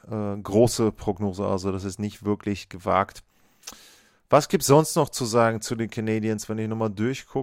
äh, große Prognose. Also das ist nicht wirklich gewagt. Was gibt es sonst noch zu sagen zu den Canadiens, wenn ich nochmal durchgucke?